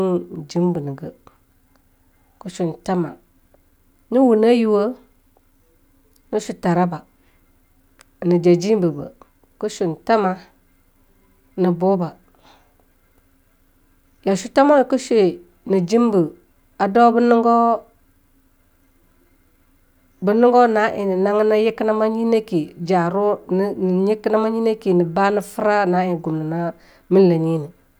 ga. Na wunah yuwa na ze, Taraba na fee na ein na banah, bekin ba nigo na eing na bana. Na wun wa yuwa na zo jessu a nyah na no thanka a ya nya, beki na fee frama ma shwa eing thama na yirda eing thama de ma Nuwan thama. A datir ge thwa'a mo yerah ma yuwama zike ar ma yura kukomogah.